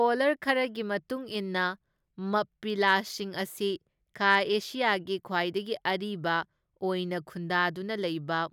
scholar ꯈꯔꯒꯤ ꯃꯇꯨꯡ ꯏꯟꯅ ꯃꯞꯄꯤꯂꯥꯁꯤꯡ ꯑꯁꯤ ꯈꯥ ꯑꯦꯁꯤꯌꯥꯒꯤ ꯈ꯭ꯋꯥꯏꯗꯒꯤ ꯑꯔꯤꯕ ꯑꯣꯢꯅ ꯈꯨꯟꯗꯥꯗꯨꯅ ꯂꯩꯕ